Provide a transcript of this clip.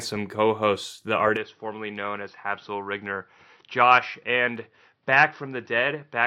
co hosts, the artist formerly known as Habsel Rigner, Josh, and back from the dead, back